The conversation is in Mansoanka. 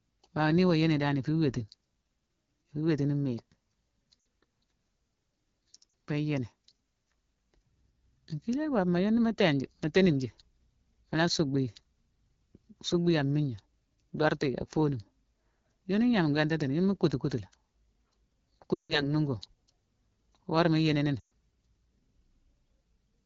Bao ni yo gnini dan. ifu wétine. Ifu wétine mmiick. Fo iyini. Ikilone iwobma yune ni mu tinji, mu ténime ji, mu la subu yi, subu yi an migna, dhorti yi a foonuma. Yune ignan gwintatini, yune mu kutu-kutu lé. Kuti nunguma, worama i yini ni,